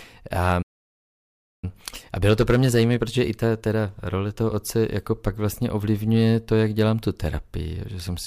A, a bylo to pro mě zajímavé, protože i ta teda role toho otce jako pak vlastně ovlivňuje to, jak dělám tu terapii, že jsem si